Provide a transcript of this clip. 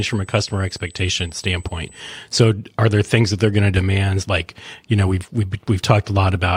from a customer expectation standpoint? So, are there things that they're going to demand? Like, you know, we've we've we've talked a lot about